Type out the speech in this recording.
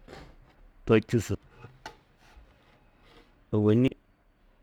to čûsu, ôwonni